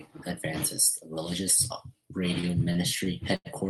Adventist religious radio ministry headquartered